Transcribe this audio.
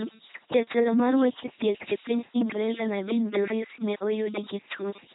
Jatelo mar weche thieth e piny Ingresa Nadine Dorries ne oyudi gi tuo